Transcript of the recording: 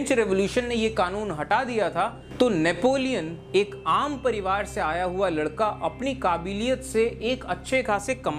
revolution ने ये कानून हटा दिया था तो नेपोलियन एक आम परिवार से आया हुआ लड़का अपनी काबिलियत से एक अच्छे खासे